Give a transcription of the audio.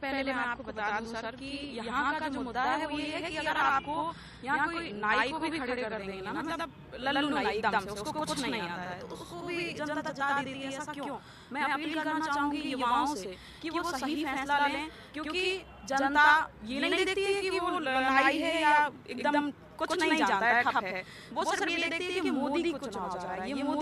पहले मैं आपको बता दूं सर कि यहाँ का जो मुद्दा है वो ये है कि अगर आपको यहाँ कोई नाई को भी खड़े कर देंगे ना मतलब लल्लू नाई एकदम से उसको कुछ नहीं आता है तो उसको भी जनता जता देती है ऐसा क्यों मैं अपील करना चाहूँगी युवाओं से कि वो सही फैसला लें क्योंकि जनता ये नहीं देखती है कि वो नाई है या एकदम कुछ नहीं जानता है ठप है वो सिर्फ ये देखती है कि मोदी को चुनाव जा रहा है ये मोदी